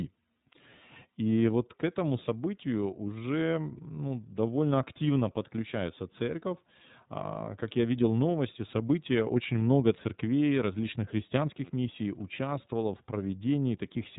И вот к этому событию уже ну, довольно активно подключаются церковь. А, как я видел новости, события, очень много церквей, различных христианских миссий участвовало в проведении таких